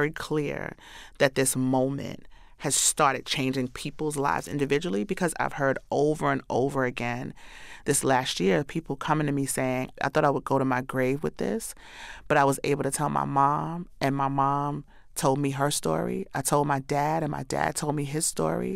clear that this moment has started changing people's lives individually because I've heard over and over again this last year people coming to me saying, I thought I would go to my grave with this, but I was able to tell my mom, and my mom told me her story. I told my dad, and my dad told me his story.